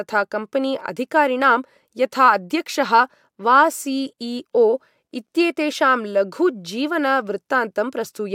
तथा कम्पेनी अधिकारिणां, यथा अध्यक्षः वा सी.ई.ओ. इत्येतेषां लघु जीवन वृत्तान्तं प्रस्तुयात्।